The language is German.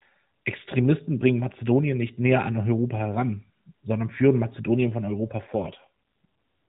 Extremisten bringen Mazedonien nicht näher an Europa heran, sondern führen Mazedonien von Europa fort.